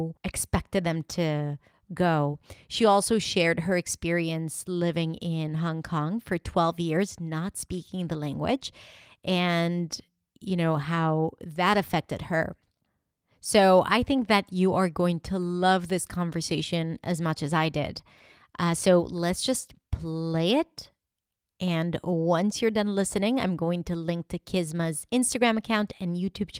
expected them to go. She also shared her experience living in Hong Kong for 12 years, not speaking the language, and you know how that affected her. So I think that you are going to love this conversation as much as I did. Uh, so let's just play it. And once you're done listening, I'm going to link to Kisma's Instagram account and YouTube